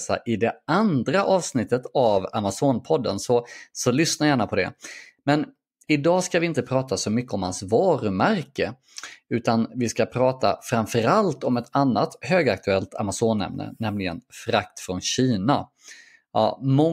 i det andra avsnittet av Amazon-podden, så, så lyssna gärna på det. Men Idag ska vi inte prata så mycket om hans varumärke, utan vi ska prata framförallt om ett annat högaktuellt Amazon-ämne, nämligen frakt från Kina. Ja, många